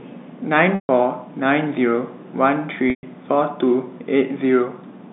nine four nine Zero one three four two eight Zero